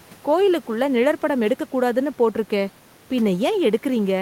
கோயிலுக்குள்ள நிழற்படம் எடுக்க கூடாதுன்னு போட்டுருக்கே. பின்ன ஏன் எடுக்குறீங்க?